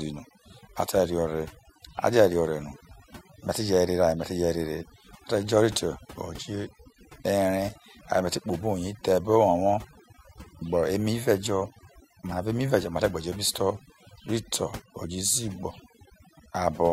no a te re ove aje̱ re ore no me̱ teje̱re rai me̱te̱ je̱rere ma te̱jo̱ rite igho̱jo̱ eree aye me̱ reti kpobo uwou nya the e̱be̱ owo̱wo̱ gbe emo̱ ive̱ jo̱i me̱ avo̱ emo̱ ive̱ jo̱ ma te gbeyo̱ obo̱ isto̱ ritr igho̱jo̱ izii gbo̱ abo̱